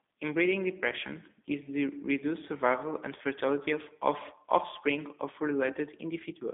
Inbreeding depression is the reduced survival and fertility of offspring of related individuals.